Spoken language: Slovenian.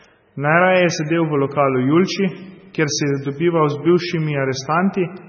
Najraje je sedel v lokalu Julči, kjer se je dobival z bivšimi arestanti,